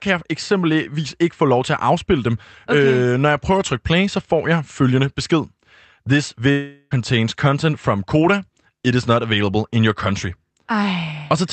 kan jeg eksempelvis ikke få lov til at afspille dem. Okay. Øh, når jeg prøver at trykke play, så får jeg følgende besked. This video contains content from Koda. It is not available in your country. Ej. Og så